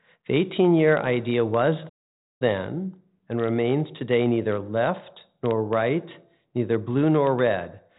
The 18 year idea was then and remains today neither left nor right, neither blue nor red.